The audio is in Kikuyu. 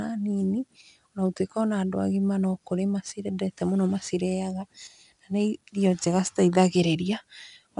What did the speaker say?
nini, na gũtuĩka o na andũ agima no kũrĩ maciendete mũno macirĩaga, nĩ irio njega citeithagĩrĩria,